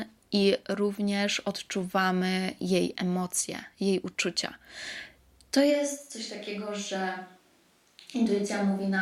i również odczuwamy jej emocje, jej uczucia. To jest coś takiego, że intuicja mówi nam,